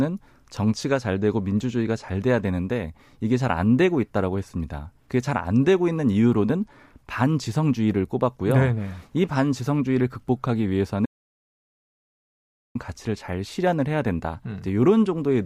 정치가 잘 되고 민주주의가 잘 돼야 되는데 이게 잘 안 되고 있다라고 했습니다. 그게 잘 안 되고 있는 이유로는 반지성주의를 꼽았고요. 네네. 이 반지성주의를 극복하기 위해서는 가치를 잘 실현을 해야 된다. 음. 이제 이런 정도의